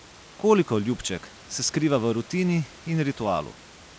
Koliko, ljubček, se skriva v rutini in ritualu.